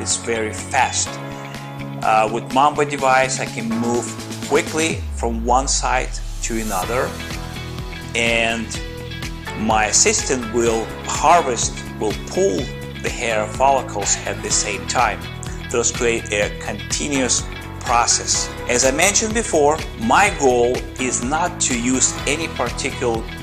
it's very fast. Uh, with Mamba device, I can move quickly from one side to another and my assistant will harvest, will pull the hair follicles at the same time, thus create a continuous process. As I mentioned before, my goal is not to use any particular